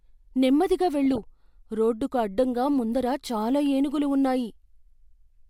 నెమ్మదిగా వెళ్ళు. రోడ్డుకు అడ్డంగా ముందర చాలా ఏనుగులు ఉన్నాయి.